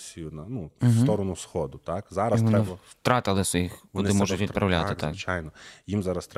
на ну угу. в сторону Сходу. Так зараз вони треба втратили своїх, Вони можуть відправляти. Так, так, звичайно. Їм зараз